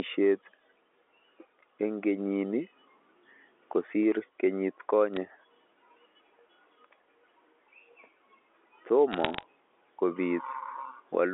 temisiiet en kenyini kosir kenyit konye, tomo kobit